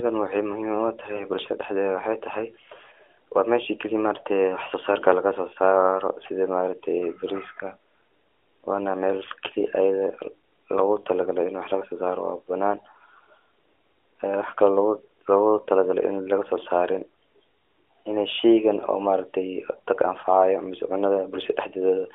waxay muhim utahay bulshada daxdeeda waxay tahay wa mesha kali waxsosarka lagasosaaro sida maargtay bariska wana meel kaliya ayada loga talagalay in wax lagsosaro o af banan e waxa kala loga talagalay in laga sosarin in shay dad anfacaya misa cunada bulshada daxdeda